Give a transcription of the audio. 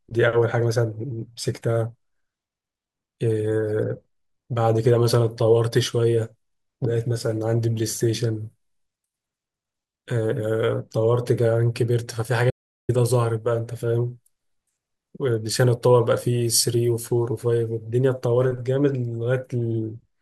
دي اول حاجه مثلا مسكتها إيه بعد كده مثلا اتطورت شويه بقيت مثلا عندي بلاي ستيشن آه، آه، اتطورت كمان كبرت ففي حاجات جديده ظهرت بقى انت فاهم ديشان اتطور بقى فيه 3 و4 و5 والدنيا اتطورت جامد لغاية